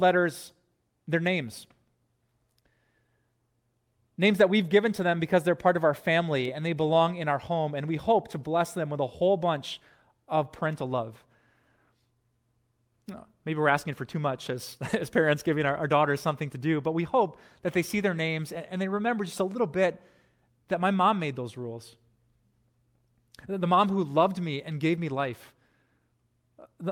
letters, their names names that we've given to them because they're part of our family and they belong in our home, and we hope to bless them with a whole bunch of parental love. Maybe we're asking for too much as, as parents giving our, our daughters something to do, but we hope that they see their names and, and they remember just a little bit that my mom made those rules. The mom who loved me and gave me life. The,